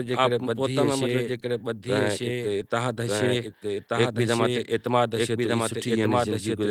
را ای دماغ ماں جی غریب انڑپڑہیل مانڑاں ناں تعلیم ہوسے دھرم نی جانڑ ہوسے تو ای غلط قدم نیں کھنڑے تعلیم ہوشے تو پوتاں نیں سوٹھے نمونے زندگی